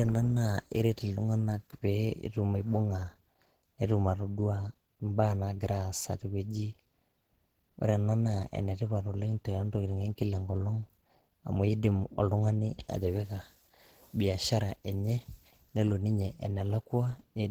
ena naa eret iltung'anak pee etum aibung'a, netum atodua imbaa nagira aasa tewueji. Ore ena naa enetipat oleng tontokiting ekila enkolong, amu idim oltung'ani atipika biashara enye, nelo ninye enelakwa, niidim